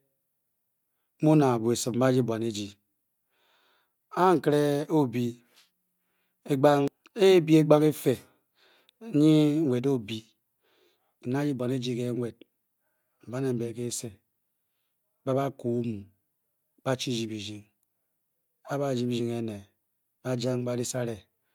my n da bive esim n-da-yip bwon eji a nkere oo-byi a-kyi-byi egbang efec nyi nwet oo-byi n-dayip bwan eji ke nwet m-ba ne mbe ke kyise bn-bakaa oma, ba-chiryi byirying A ba-chiryi byirying ba-jang ba-ce san